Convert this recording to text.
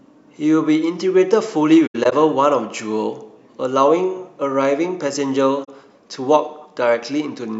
it will be integrated fully with level one of Jewel allowing arriving passenger to walk directly into